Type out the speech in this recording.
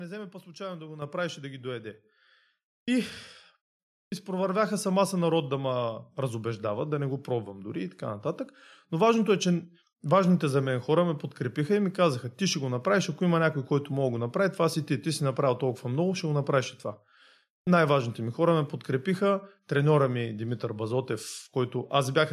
не вземе по случайно да го направиш и да ги доеде. И изпровървяха сама са народ да ма разобеждават, да не го пробвам дори и така нататък. Но важното е, че важните за мен хора ме подкрепиха и ми казаха, ти ще го направиш, ако има някой, който мога да го направи, това си ти, ти си направил толкова много, ще го направиш и това. Най-важните ми хора ме подкрепиха, треньора ми Димитър Базотев, който аз бях